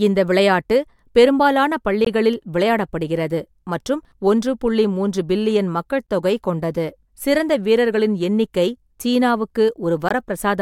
இந்த விளையாட்டு பெரும்பாலான பள்ளிகளில் விளையாடப்படுகிறது மற்றும் ஒன்று புள்ளி மூன்று பில்லியன் மக்கள்தொகை கொண்டது; சிறந்த வீரர்களின் எண்ணிக்கை சீனாவுக்கு ஒரு வரப்பிரசாதமாக